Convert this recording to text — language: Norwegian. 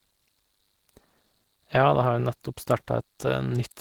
Ja, det har jo nettopp starta et nytt